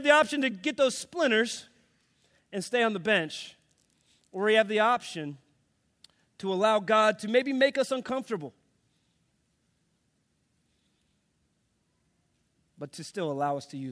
the option to get those splinters and stay on the bench, or we have the option to allow God to maybe make us uncomfortable, but to still allow us to use